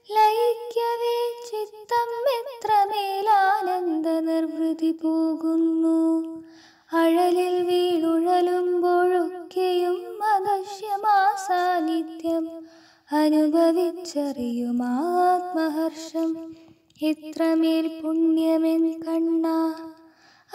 ലയിക്കവേ ചിത്തം എത്രമേലാനന്ദ നിർവൃതി പോകുന്നു അഴലിൽ വീണുഴലുമ്പോഴൊക്കെയും അദൃശ്യമാ സാന്നിധ്യം അനുഭവിച്ചറിയുമാത്മഹർഷം ഇത്രമേൽ പുണ്യമെൻ കണ്ണ